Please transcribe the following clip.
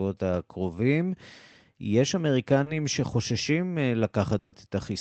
הקרובים. יש אמריקנים שחוששים לקחת את